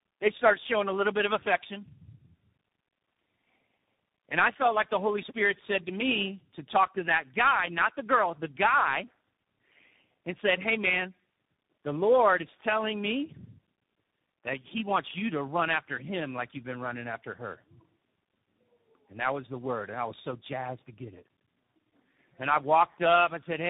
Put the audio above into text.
They start showing a little bit of affection. And I felt like the Holy Spirit said to me to talk to that guy, not the girl, the guy, and said, Hey, man, the Lord is telling me that He wants you to run after Him like you've been running after her. And that was the word, and I was so jazzed to get it. And I walked up, I said,